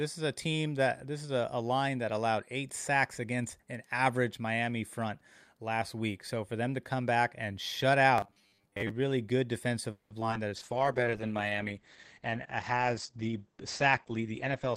this is a team that this is a, a line that allowed eight sacks against an average Miami front last week. So for them to come back and shut out a really good defensive line that is far better than Miami and has the sack lead, the NFL